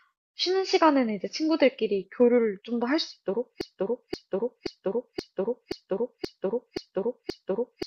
쉬는 시간에는 이제 친구들끼리 교류를 좀 더 할 수 있도록